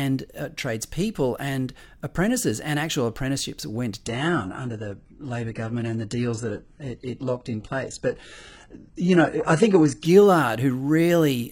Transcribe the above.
and uh, tradespeople and apprentices, and actual apprenticeships went down under the Labor government and the deals that it, it, it locked in place. But you know, I think it was Gillard who really